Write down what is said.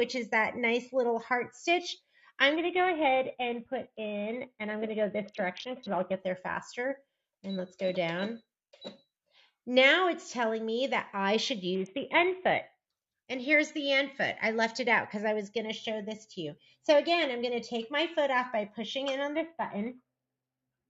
which is that nice little heart stitch. I'm going to go ahead and put in, and I'm going to go this direction because I'll get there faster. And let's go down. Now it's telling me that I should use the N foot. And here's the N foot. I left it out because I was going to show this to you. So again, I'm going to take my foot off by pushing in on this button.